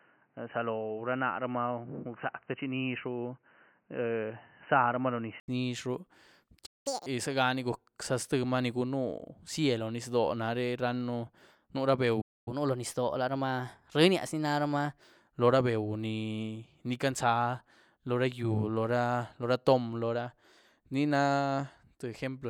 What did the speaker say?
zaloh ra naramaa guc´zac´ techi nizhru zaramaa lo nyiz, nizhru. ziganí guc´za ztïemaa ni gunu zie lo nyiz dóoh nare ranë nu ra beuh nu lo nyiz dóoh la ramaa, rïenyaz ni naramaa lo ra beuh ni-ni canza lo ra yuh, lo ra- lo ra tom, lo ra, ni na tïé ejemplo